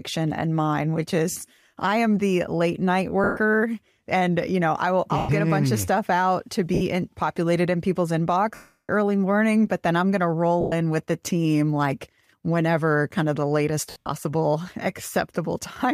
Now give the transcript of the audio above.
depiction and mine, which is I am the late night worker and you know I will I'll get a bunch of mm-hmm. stuff out to be in, populated in people's inbox early morning, but then I'm going to roll in with the team like whenever kind of the latest possible acceptable time